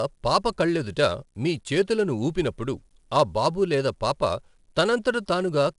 పాప కళ్ళెదుట మీ చేతులను ఊపినప్పుడు ఆబాబు లేదా పాప తనంతట తానుగా